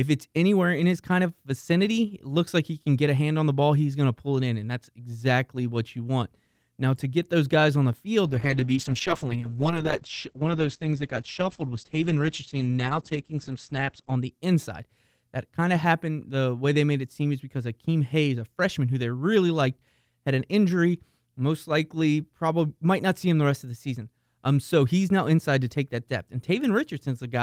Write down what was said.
If it's anywhere in his kind of vicinity, it looks like he can get a hand on the ball. He's going to pull it in, and that's exactly what you want. Now, to get those guys on the field, there had to be some shuffling, and one of that sh- one of those things that got shuffled was Tavin Richardson now taking some snaps on the inside. That kind of happened. The way they made it seem is because Akeem Hayes, a freshman who they really liked, had an injury most likely probably might not see him the rest of the season. Um, so he's now inside to take that depth. And Tavin Richardson's the guy